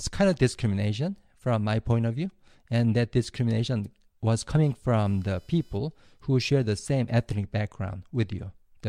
kind of discrimination from my point of view, and that discrimination was coming from the people who share the same ethnic background with you, the